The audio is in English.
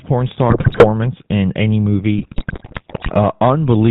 porn star performance in any movie. Uh, unbelievable,